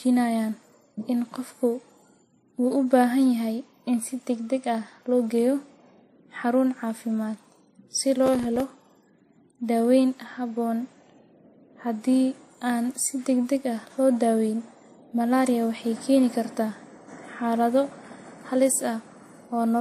muujinayaan in qofka uu u baahan yahay in si degdeg ah loo geeyo xarun caafimaad si loo helo daaweyn habboon. Haddii aan si degdeg ah loo daaweyn, malaria waxay keeni kartaa xaalado halis ah oo